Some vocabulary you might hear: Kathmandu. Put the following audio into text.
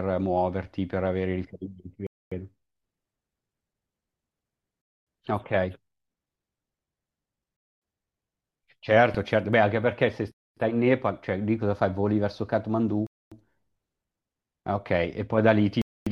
per muoverti, per avere i riferimenti. vedo. Ok, certo, certo. Beh, anche perché se stai in Nepal, cioè lì cosa fai? Voli verso Kathmandu? Ah, Ok, e poi da lì ti